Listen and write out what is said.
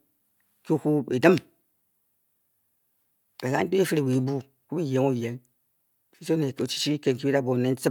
nki kwu byi dim be kantik bi fire wa ebu byi kwu byi-yeng o yeng byi fii lo ne ochi chi kiked nki byi da bwom nen teip